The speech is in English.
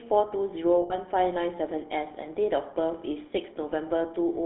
four two Zero one five nine seven S and Date of birth IS six November two O